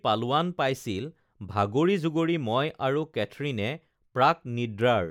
পালোৱান পাইছিল ভাগৰি জুগৰি ম‍ই আৰু কেথৰিণে প্ৰাক‍নিদ্ৰাৰ